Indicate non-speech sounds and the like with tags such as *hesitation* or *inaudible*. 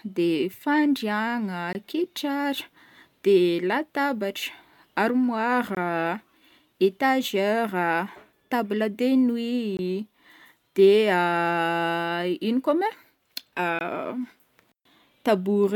de fandriagna, kitrara, de latabatra, armoire a, étagères a, table de nuit, de *hesitation* ino koa mai *noise* *hesitation* tabouret